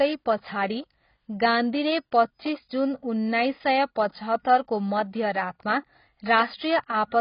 पछाडि, गान्धीले पच्चिस जुन उन्नाइस सय पचहत्तरको मध्यरातमा राष्ट्रिय